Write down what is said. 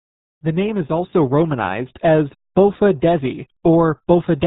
The name is also romanised as 'Bopha Devi or 'Bophadevi.